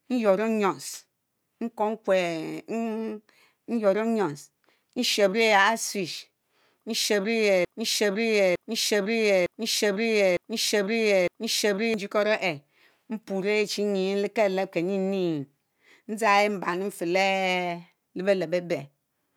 nyurr Onions mkwor nkwerr nnh nyurr onions mshebri icefish mshebri jikoro ehh mpurie ehh chinyi lekeleb Kerrini ndzang ehh mbarim-fellée beléb ében;